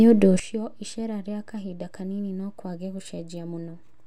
Nĩũndũ ũcio, iceera rĩa kahinda kanini, nokwage gũcenjia mũno